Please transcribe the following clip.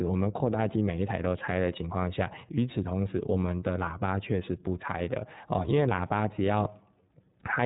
我们扩大机每一台都拆的情况下，与此同时，我们的喇叭却是不拆的哦，因为喇叭只要它